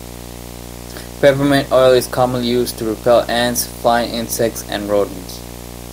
Peppermint oil is commonly used to repel ants, flying insects, and rodents.